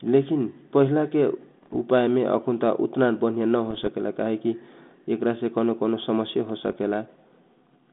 लेखिन पहिला के उपाय में अकुनता बनिया नहोसकेला काहे की एकरा एक ऐसे कौनो समस्या हो सकेला